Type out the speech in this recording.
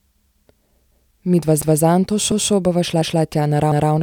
Midva z Antošo bova šla tja naravnost